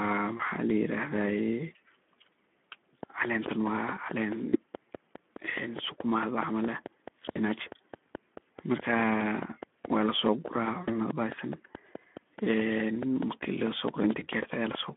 maxa layeeradah calantan wa caleen ee Sukima [caml spinach marka Wala so guurah ee marki lasoguuroh